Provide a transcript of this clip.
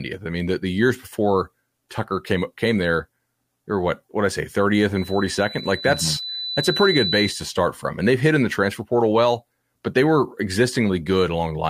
I mean, the, the years before Tucker came came there, or what what I say, 30th and 42nd. Like that's mm-hmm. that's a pretty good base to start from, and they've hit in the transfer portal well, but they were existingly good along the